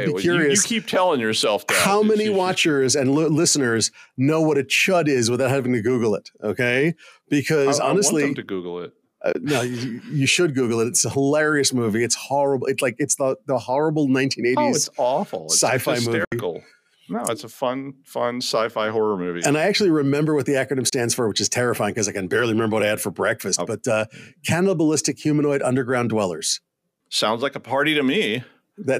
to be well, curious. You, you, keep telling yourself that. How many watchers and l- listeners know what a chud is without having to Google it? Okay, because I, honestly, I want them to Google it. Uh, no, you, you, should Google it. It's a hilarious movie. It's horrible. It's like it's the the horrible 1980s. Oh, it's awful. It's sci-fi hysterical. movie no, it's a fun, fun sci-fi horror movie. And I actually remember what the acronym stands for, which is terrifying because I can barely remember what I had for breakfast. Oh. But uh, cannibalistic humanoid underground dwellers. Sounds like a party to me. That,